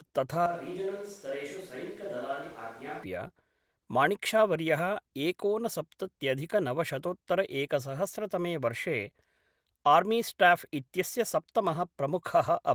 तथा रीजनल् स्तरेषु सैनिकदलानि आज्ञाप्य, माणिक् शा वर्यः एकोनसप्तत्यधिकनवशतोत्तरएकसहस्रतमे वर्षे आर्मीस्टाफ् इत्यस्य सप्तमः प्रमुखः